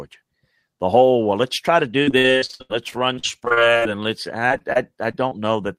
Georgia. The whole well, let's try to do this and let's run spread and let's. I I, I don't know that